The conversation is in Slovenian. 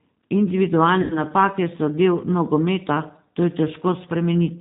Individualne napake so del nogometa, to je težko spremeniti.